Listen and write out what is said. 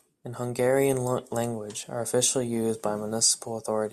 and Hungarian language are officially used by municipal authorities.